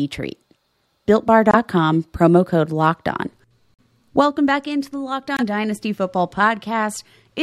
treat? builtbar.com, promo code locked on. Welcome back into the Locked On Dynasty Football Podcast. It